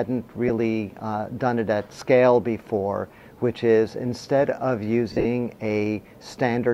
hadn't really uh, done it at scale before, which is instead of using a standard